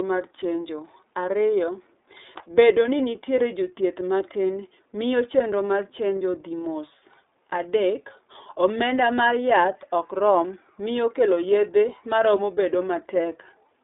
mar chenjo. Ariyo: bedo ni nitiere jothieth matin, miro chenro mar chenjo dhi mos. Adek: omenda mar yath ok rom, miyo kelo yethe maromo bedo matek.